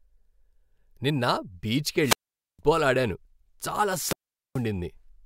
నిన్న బీచ్కెళ్లి ఫుట్బాల్ ఆడాను. చాలా ఉండింది.